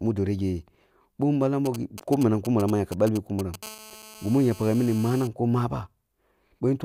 mudo rege ye boh balam boh ko minam nigi kumuram, gimi ya paghe mina manang ko maba boh